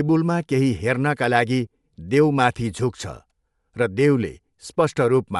टेबुलमा केही हेर्नका लागि देवमाथि झुक्छ र देवले स्पष्ट रूपमा